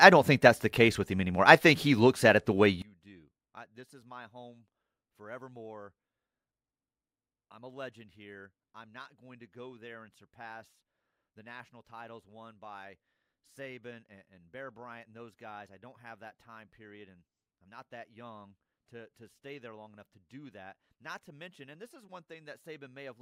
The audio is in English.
don't think that's the case with him anymore. I think he looks at it the way you do. I, this is my home forevermore. I'm a legend here. I'm not going to go there and surpass the national titles won by Saban and, and Bear Bryant and those guys. I don't have that time period, and I'm not that young to, to stay there long enough to do that. Not to mention, and this is one thing that Saban may have